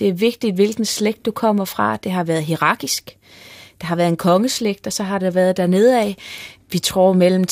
Det er vigtigt, hvilken slægt du kommer fra. Det har været hierarkisk. Der har været en kongeslægt, og så har der været dernede af. Vi tror, mellem